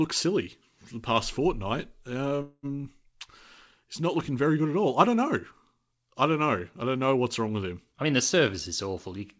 look silly the past fortnight, um, it's not looking very good at all. I don't know. I don't know. I don't know what's wrong with him. I mean, the service is awful. You,